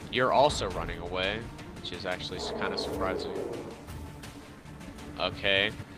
You're also running away, which is actually kind of surprising. Okay.